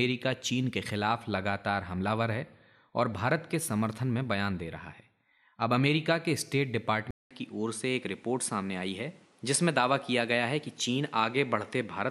America चीन के खिलाफ लगातार हमलावर है और भारत के समर्थन में बयान दे रहा है अब अमेरिका के स्टेट डिपार्टमेंट की ओर से एक रिपोर्ट सामने आई है जिसमें दावा किया गया है कि चीन आगे बढ़ते भारत